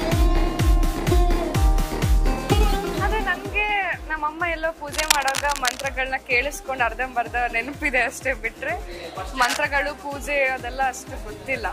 ಪೂಜೆ ಮಾಡುವಾಗ ಮಂತ್ರಗಳನ್ನ ಕೇಳಿಸ್ಕೊಂಡು ಅರ್ಧಂಬರ್ಧ ನೆನಪಿದೆ ಅಷ್ಟೇ ಬಿಟ್ಟರೆ ಮಂತ್ರಗಳು ಪೂಜೆ ಅದೆಲ್ಲ ಅಷ್ಟು ಗೊತ್ತಿಲ್ಲ